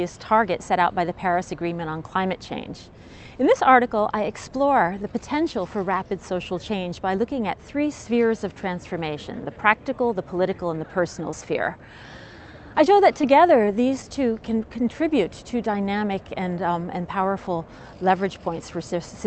target set out by the Paris Agreement on climate change? In this article, I explore the potential for rapid social change by looking at three spheres of transformation, the practical, the political, and the personal sphere. I show that together these two can contribute to dynamic and, um, and powerful leverage points for systems